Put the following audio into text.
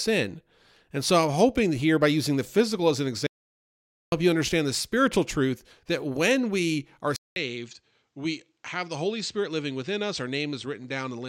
sin. And so I'm hoping here by using the physical as an example help you understand the spiritual truth that when we are saved, we have the Holy Spirit living within us. Our name is written down in the